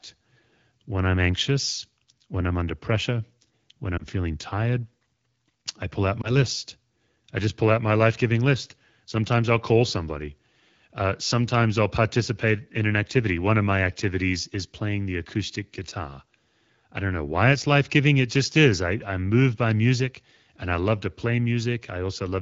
when I'm anxious, when I'm under pressure, when I'm feeling tired, I pull out my list. I just pull out my life giving list. Sometimes I'll call somebody. Uh, sometimes I'll participate in an activity. One of my activities is playing the acoustic guitar. I don't know why it's life giving, it just is. I, I'm moved by music and I love to play music. I also love